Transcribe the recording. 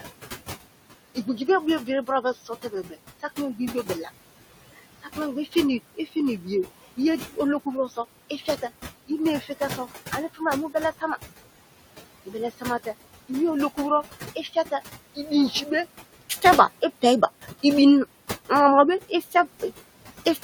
igbigi be bo mie ibrame sote bebe saki mengba ibiobelon saki mengba ifi na ibiye, ye oloku bro so i fe te i mie fite so ani i frima mu bele sama i bele samate i mie oloku bro i fete ibi inji be i feha i pei-ba, ibi nama be ife